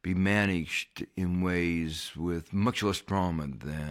be managed in ways with much less trauma than